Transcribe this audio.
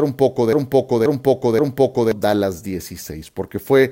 Dallas 16, porque fue